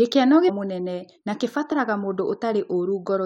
Gĩkeno mũnene, no kĩbataraga mũndũ ũtarĩ ũũru